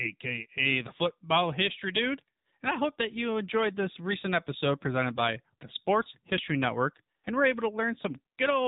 aka the Football History Dude, and I hope that you enjoyed this recent episode presented by the Sports History Network and we're able to learn some good old